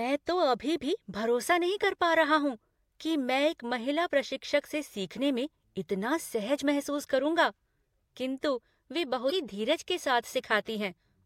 मैं तो अभी भी भरोसा नहीं कर पा रहा हूँ कि मैं एक महिला प्रशिक्षक से सीखने में इतना सहज महसूस करूंगा, किंतु वे बहुत ही धीरज के साथ सिखाती हैं